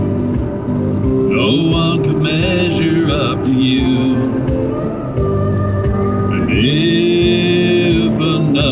No one could measure up to you. And if another